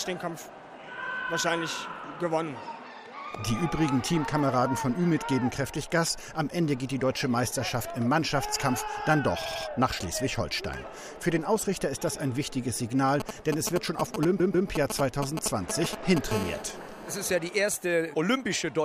ich den Kampf wahrscheinlich gewonnen. Die übrigen Teamkameraden von Ümit geben kräftig Gas. Am Ende geht die deutsche Meisterschaft im Mannschaftskampf dann doch nach Schleswig-Holstein. Für den Ausrichter ist das ein wichtiges Signal, denn es wird schon auf Olympia 2020 hintrainiert. Es ist ja die erste olympische